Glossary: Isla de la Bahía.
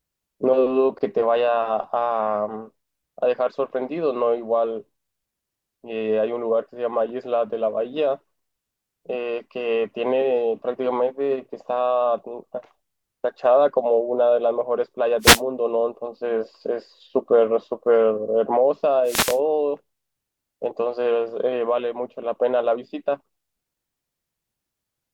no dudo que te vaya a, a dejar sorprendido, ¿no? Igual eh, hay un lugar que se llama Isla de la Bahía, eh, que tiene prácticamente, que está tachada como una de las mejores playas del mundo, ¿no? Entonces es súper, súper hermosa y todo Entonces, eh, vale mucho la pena la visita.